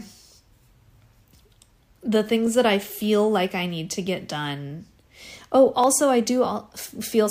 the things that I feel like I need to get done. Oh, also, I do feel